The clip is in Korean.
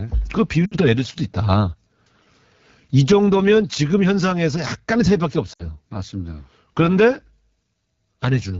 그 비율을 더 내릴 수도 있다. 이 정도면 지금 현상에서 약간의 차이밖에 없어요. 맞습니다. 그런데 안 해주는